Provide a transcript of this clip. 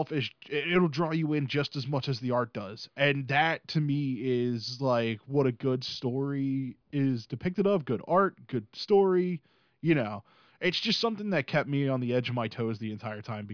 is it'll draw you in just as much as the art does and that to me is like what a good story is depicted of good art good story you know it's just something that kept me on the edge of my toes the entire time